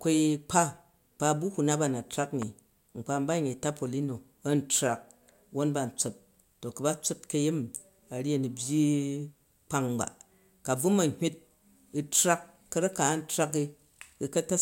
kwai kpa, kpa a̱buhou na ba trak ni, n kpa ba n yei tampuhin u and trak wwon ba n tsot, to ku̱ ba tsot kayemi, a ryyi a̱ ni byyi kpang ba. Kụ abvu ma̱n hyut u̱ trak, ka̱ra̱k ka an trak i ka̱ta̱sa,